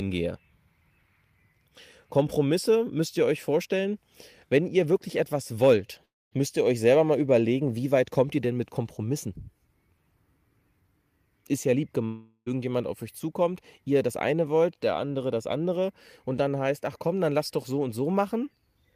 eingehe. Kompromisse müsst ihr euch vorstellen, wenn ihr wirklich etwas wollt, müsst ihr euch selber mal überlegen, wie weit kommt ihr denn mit Kompromissen? Ist ja lieb gemeint, irgendjemand auf euch zukommt, ihr das eine wollt, der andere das andere und dann heißt, ach komm, dann lass doch so und so machen,